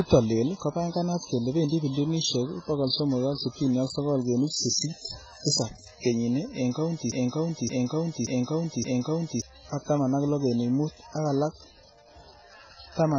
chutak lel ko panganat kele pendi bilionishek 369.87 kenyini ing counties ak